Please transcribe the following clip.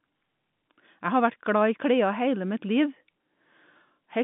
Jeg har vært glad i klær heile mitt liv,